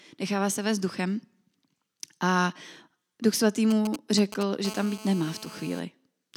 nechává se vést duchem a duch svatý mu řekl, že tam být nemá v tu chvíli.